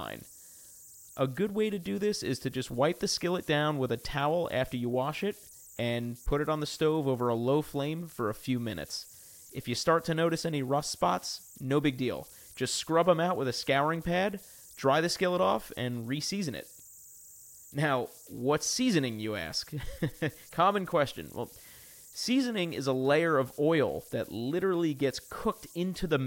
fine. A good way to do this is to just wipe the skillet down with a towel after you wash it and put it on the stove over a low flame for a few minutes. If you start to notice any rust spots, no big deal. Just scrub them out with a scouring pad dry the skillet off, and reseason it. Now, what's seasoning, you ask? Common question. Well, seasoning is a layer of oil that literally gets cooked into the